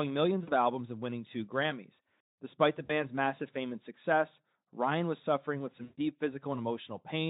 millions of albums and winning two Grammys. Despite the band's massive fame and success, Ryan was suffering with some deep physical and emotional pain,